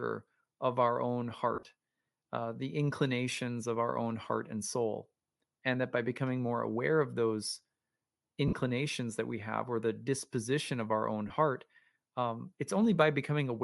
of our own heart, uh, the inclinations of our own heart and soul. And that by becoming more aware of those inclinations that we have or the disposition of our own heart um, it's only by becoming aware